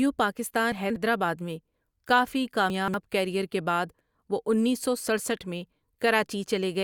پاکستان حیدرآباد میں کافی کامیاب کیریئر کے بعد، وہ انیس سو سٹڑسٹھ میں کراچی چلے